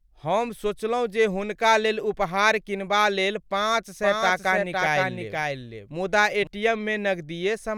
हम सोचलहुँ जे हुनकालेल उपहार किनबालेल पाँच सए टाका निकालि लेब मुदा एटीएममे नगदिए